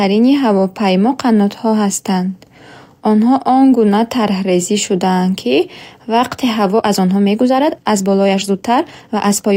ҳавопаймо қанотҳо ҳастанд. Онҳо он гуна тарҳрезӣ шудаанд, ки вақте ҳаво аз онҳо мегузарад, аз болояш зудтар ва аз поён